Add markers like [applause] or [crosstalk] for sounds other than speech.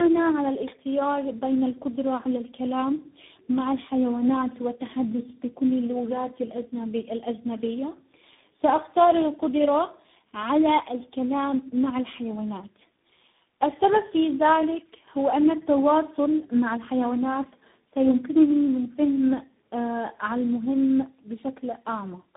على الاختيار بين القدرة على الكلام مع الحيوانات والتحدس بكل اللغات الادنى-الاجنبية، ساختار القدرة على الكلام مع الحيوانات. السبب في زلك هو ان التواصل مع الحيوانات سيمكنني من فهم [hesitation] عالمهم بشكل اعمق،